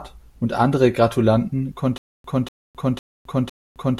und andere Gratulanten konnte